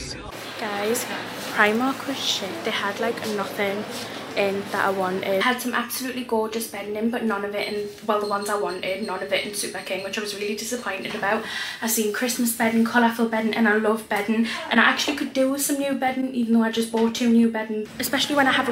guys Primark was shit they had like nothing in that I wanted. I had some absolutely gorgeous bedding but none of it in, well the ones I wanted, none of it in Super King which I was really disappointed about. I've seen Christmas bedding, colourful bedding and I love bedding and I actually could do with some new bedding even though I just bought two new bedding. Especially when I have a